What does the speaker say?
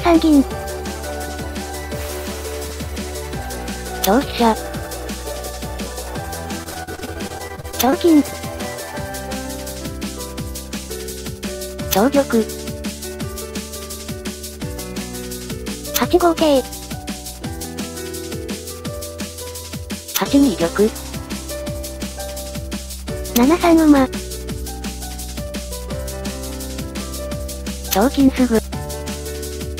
三銀。同飛車。同金。同玉。8五桂。8二玉。7三馬。同金すぐ。